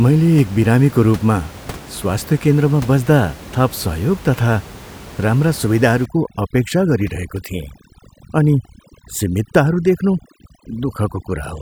मैले एक बिरामीको रूपमा, स्वास्थ्य केन्द्रमा बस्दा थप सहयोग तथा राम्रा सुविधाहरूको अपेक्षा गरिरहेको थिएँ, अनि सीमितताहरू देख्नु दुःखको कुरा हो।